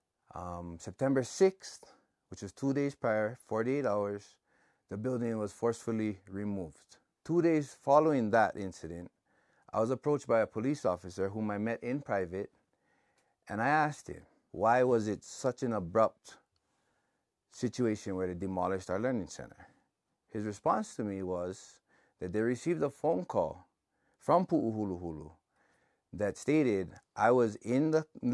Um, September 6th, which was two days prior, 48 hours, the building was forcefully removed. Two days following that incident, I was approached by a police officer whom I met in private, and I asked him, why was it such an abrupt situation where they demolished our learning center? His response to me was that they received a phone call from Pu'uhuluhulu that stated I was in the